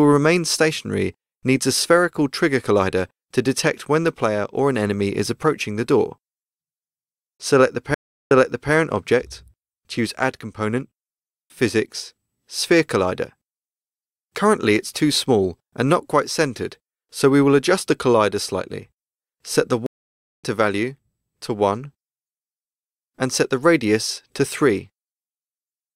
remain stationary, needs a spherical trigger collider to detect when the player or an enemy is approaching the door. Select the parent object, choose Add Component, Physics, Sphere Collider. Currently it's too small and not quite centered, so we will adjust the collider slightly. Set the Y center value to 1 and set the radius to 3.